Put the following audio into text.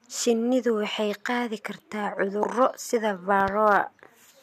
Shinnidu waxay qaadi kartaa cudurro sida Varroa.